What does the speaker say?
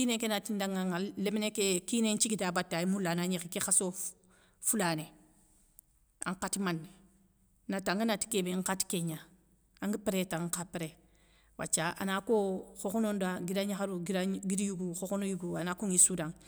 kénati ndanŋaŋa léminé ké kiné nthigui da baté ay moula na gnékhi ké khasso foulané, ankhati mané, nata angana ti kébé nkha ti kégnaangue pré ta nkha pré, wathia ana ko khokhono nda guidagnakharou guiran guidi yigou khokhono yigou ana konŋissou danŋa,